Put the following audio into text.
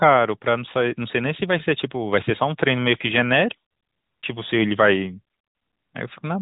caro pra não sair, não sei nem se vai ser, tipo, vai ser só um treino meio que genérico, tipo, se ele vai. Aí eu fico na